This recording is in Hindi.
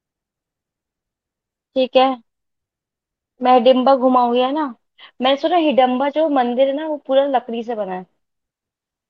ठीक है मैं हिडिम्बा घुमाऊंगी है ना मैंने सुना हिडम्बा जो मंदिर है ना वो पूरा लकड़ी से बना है